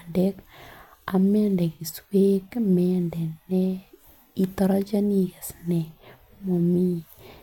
pandek amended keswek mende nee itorojinii ikes nee momii